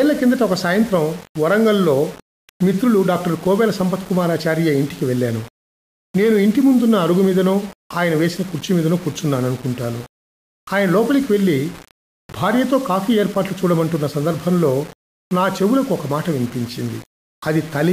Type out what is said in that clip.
కిందట ఒక సాయంత్రం వరంగల్లో మిత్రులు డాక్టర్ కోవెల సంపత్ కుమారాచార్య ఇంటికి వెళ్ళాను నేను ఇంటి ముందున్న అరుగు మీదనో ఆయన వేసిన కుర్చీ మీదనో కూర్చున్నాను అనుకుంటాను ఆయన లోపలికి వెళ్ళి భార్యతో కాఫీ ఏర్పాట్లు చూడమంటున్న సందర్భంలో నా చెవులకు ఒక మాట వినిపించింది అది తలియా